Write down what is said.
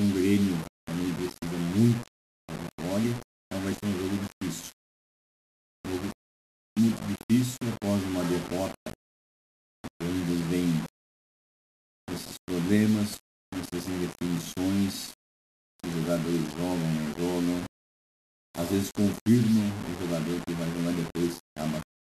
um Grêmio que também precisa muito da vitória. Então vai ser um jogo difícil. Um jogo muito difícil após uma derrota. O Corinthians vem com esses problemas, com essas indefinições, se jogadores jogam ou não jogam, às vezes confirmam o jogador que vai jogar depois acaba